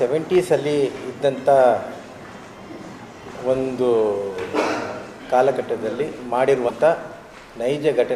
ಸೆವೆಂಟೀಸಲ್ಲಿ ಇದ್ದಂಥ ಒಂದು ಕಾಲಘಟ್ಟದಲ್ಲಿ ಮಾಡಿರುವಂಥ ನೈಜ ಘಟನೆ